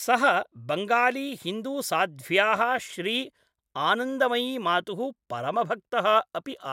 सः बङ्गाली हिन्दूसाध्व्याः श्री आनन्दमयीमातुः परमभक्तः अपि